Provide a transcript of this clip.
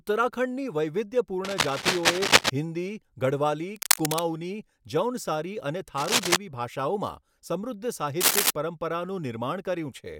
ઉત્તરાખંડની વૈવિધ્યપૂર્ણ જાતિઓએ હિન્દી, ગઢવાલી, કુમાઉની, જૌનસારી અને થારુ જેવી ભાષાઓમાં સમૃદ્ધ સાહિત્યિક પરંપરાનું નિર્માણ કર્યું છે.